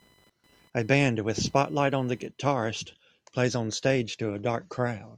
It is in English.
A band, with spotlight on the guitarist, plays on stage to a dark crowd.